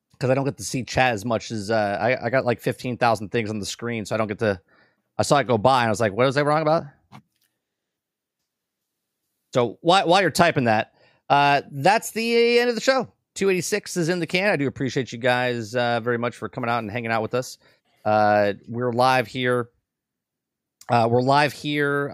because I don't get to see chat as much as uh, I, I got like 15,000 things on the screen, so I don't get to. I saw it go by and I was like, what was I wrong about? So while, while you're typing that, uh, that's the end of the show. 286 is in the can. I do appreciate you guys uh, very much for coming out and hanging out with us. Uh, we're live here. Uh, we're live here